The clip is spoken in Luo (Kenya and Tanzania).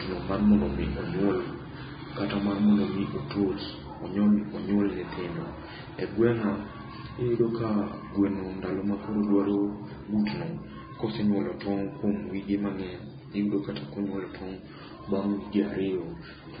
mar mondo mi onyuol. Kata mar mondo mi otoch, onyuol nyithindo. E gweng'a, iyudo ka gweno ndalo ma koro dwaro butno, kosenyuolo tong' kuom wige mang'eny, iyudo kata konyuolo tong' bang' wige ariyo, to